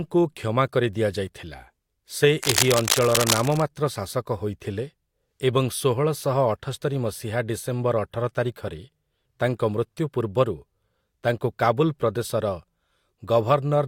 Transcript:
କ୍ଷମା କରି ଦିଆଯାଇଥିଲା, ସେ ଏହି ଅଂଚଳର ନାମମାତ୍ର ଶାସକ ହୋଇଥିଲେ ଏବଂ ଶୋହଳ ଶହ ଅଠସ୍ତରି ମସିହା ଡିସେମ୍ବର ଅଠର ତାରିଖରେ ତାଙ୍କ ମୃତ୍ୟୁ ପୂର୍ବରୁ ତାଙ୍କୁ କାବୁଲ୍ ପ୍ରଦେଶର ଗଭର୍ଣ୍ଣର